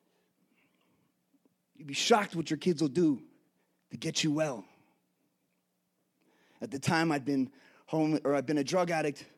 You'd be shocked what your kids will do to get you well. At the time, I'd been home, or I'd been a drug addict